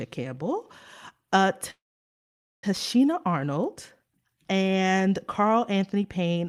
Campbell, uh, Tichina Arnold, and Carl Anthony Payne